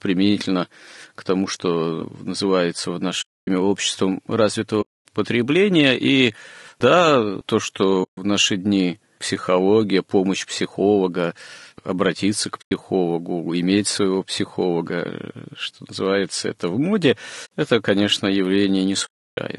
применительно к тому, что называется в наше время обществом развитого потребления. И да, то, что в наши дни психология, помощь психолога, обратиться к психологу, иметь своего психолога, э, что называется, это в моде, это, конечно, явление не случайно.